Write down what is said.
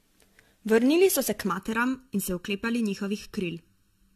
Vrnili so se k materam in se oklepali njihovih kril.